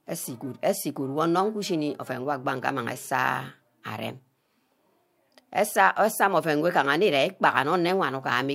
asi god asi god mmeh onor uwu shini oven wor gbaa aseh areme, esek mmeh oven wor ire ikpaha nne onowana igaha mmeh